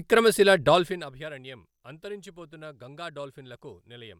Vikramashila dolphin అభయారణ్యం అంతరించిపోతున్న గంగా డాల్ఫిన్లకు నిలయం.